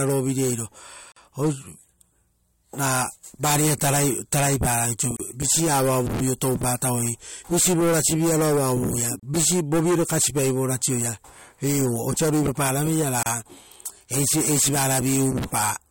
rovirieiro. O- ravaria taraipara oiso, visi avao vo tupatavoi, visii vo rasivi aroa vaoia, visi vovio re kasipai vo rasioia. Iu, osa ruipapara veira ra eisi, eisi varavi uvupa